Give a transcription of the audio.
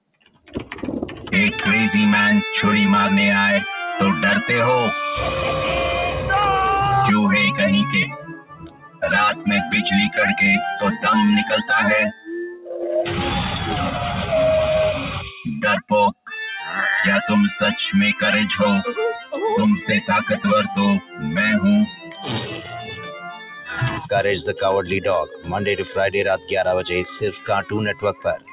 मेरे crazy man छुरी मारने आए तो डरते हो चूहे कहीं के रात में बिजली कड़के तो दम निकलता है डरपोक क्या तुम सच में करेज हो तुमसे ताकतवर तो मैं हूँ Courage the cowardly dog Monday to Friday रात 11 बजे सिर्फ कार्टून नेटवर्क पर